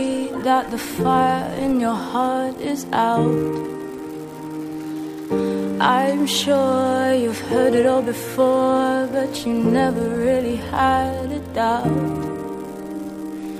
that the fire in your heart is out. I'm sure you've heard it all before, but you never really had a doubt.